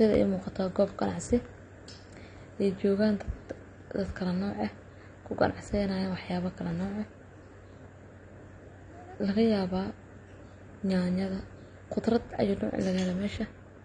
sida ii muuqata goob qancsi. Riijoowgaan dadka karnooce ku qancsanaa inay wax yaabo karnooce. Lagayaabaa nyaanyada, kutirad cayadu laga lama yeeshee.